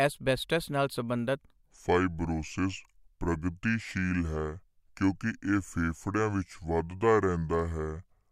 asbestos ਨਾਲ ਸਬੰਧਤ fibrosis ਪ੍ਰਗਤੀਸ਼ੀਲ ਹੈ, ਕਿਉਂਕਿ ਇਹ ਫੇਫੜਿਆਂ ਵਿੱਚ ਵੱਧਦਾ ਰਹਿੰਦਾ ਹੈ